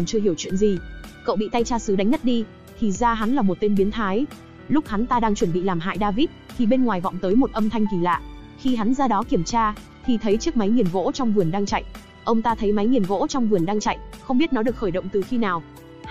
chưa hiểu chuyện gì, cậu bị tay cha xứ đánh ngất đi. Thì ra hắn là một tên biến thái. Lúc hắn ta đang chuẩn bị làm hại David, thì bên ngoài vọng tới một âm thanh kỳ lạ. Khi hắn ra đó kiểm tra, thì thấy chiếc máy nghiền gỗ trong vườn đang chạy. Ông ta thấy máy nghiền gỗ trong vườn đang chạy, không biết nó được khởi động từ khi nào.